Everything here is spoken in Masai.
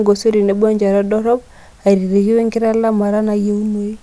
engosoi tenebo enchata dorrop airirki wenkitalamata nayieunoi .